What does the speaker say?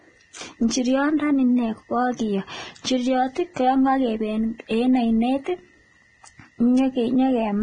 njiryandani nii kokakiyoo ako magat kindee inendet